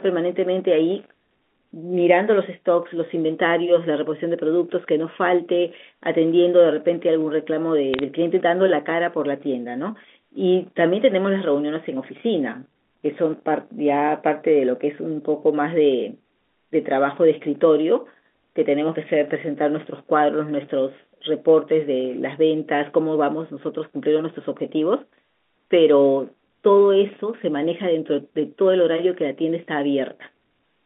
permanentemente ahí mirando los stocks, los inventarios, la reposición de productos, que no falte, atendiendo de repente algún reclamo de- del cliente, dando la cara por la tienda, ¿no? Y también tenemos las reuniones en oficina, que son par- ya parte de lo que es un poco más de, de trabajo de escritorio, que tenemos que hacer, presentar nuestros cuadros, nuestros reportes de las ventas, cómo vamos nosotros cumpliendo nuestros objetivos, pero todo eso se maneja dentro de todo el horario que la tienda está abierta.